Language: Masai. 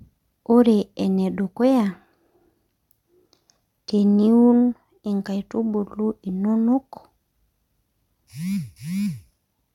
ore ene dukuya te niun nkaitubulu inono